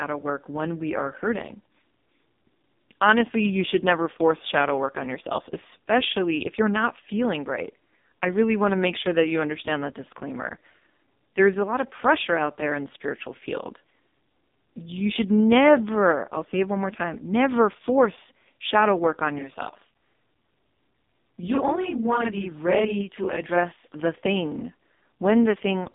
shadow work when we are hurting? Honestly, you should never force shadow work on yourself, especially if you're not feeling great. I really want to make sure that you understand that disclaimer. There's a lot of pressure out there in the spiritual field. You should never, I'll say it one more time, never force shadow work on yourself. You only want to be ready to address the thing when the thing